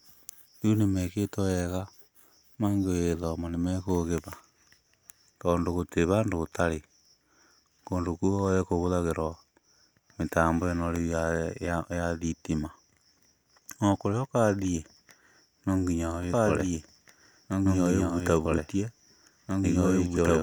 Rĩu nĩmekĩtwo wega, mangĩgĩthoma nĩmekũhĩga, tondũ gũtirĩ handũ ũtarĩ, kũndũ guothe kũhũthagĩra mĩtambo ĩno rĩu ya thitima. O kũrĩa ũgathiĩ no nginya ũũkore. No nginya ũhutahutie, nĩguo wĩĩke ũrĩa